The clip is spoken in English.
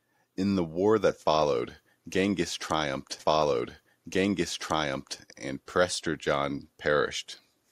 In the war that followed, Genghis triumphed and Prester John perished.